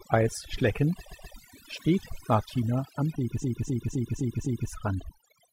Schlumpfeis schleckend steht Martina am Wegesrand.